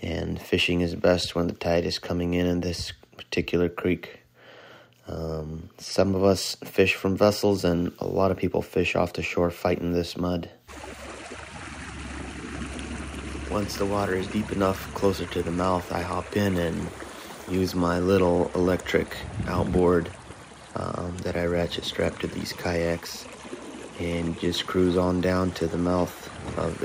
and fishing is best when the tide is coming in in this particular creek. Um, some of us fish from vessels, and a lot of people fish off the shore fighting this mud. Once the water is deep enough closer to the mouth, I hop in and use my little electric outboard um, that I ratchet strapped to these kayaks and just cruise on down to the mouth of the